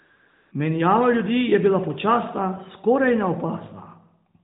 Menjava ljudi je bila počasna, skoraj neopazna.